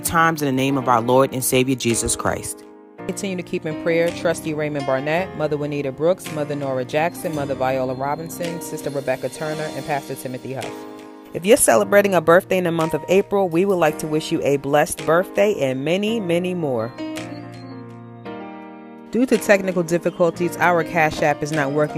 times in the name of our Lord and Savior Jesus Christ. Continue to keep in prayer Trustee Raymond Barnett, Mother Juanita Brooks, Mother Nora Jackson, Mother Viola Robinson, Sister Rebecca Turner, and Pastor Timothy Huff. If you're celebrating a birthday in the month of April, we would like to wish you a blessed birthday and many, many more. Due to technical difficulties, our Cash App is not working